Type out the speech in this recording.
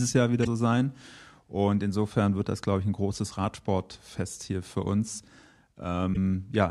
Jahr wieder so sein. Und insofern wird das, glaube ich, ein großes Radsportfest hier für uns. Ähm, ja,